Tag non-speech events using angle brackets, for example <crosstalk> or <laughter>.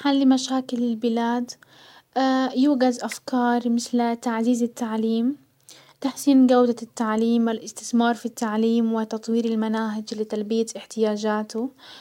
منحل لمشاكل البلاد <hesitation> يوجد افكار مسل تعزيز التعليم، تحسين جودة التعليم والاستسمار في التعليم وتطوير المناهج لتلبية احتياجاته،